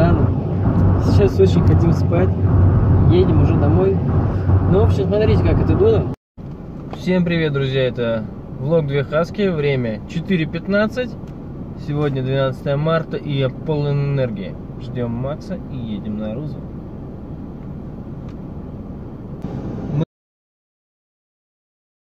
рано. Сейчас очень хотим спать. Едем уже домой. Ну, в общем, смотрите, как это было. Всем привет, друзья. Это влог 2 Хаски. Время 4.15. Сегодня 12 марта и я полон энергии. Ждем Макса и едем на Рузу. Мы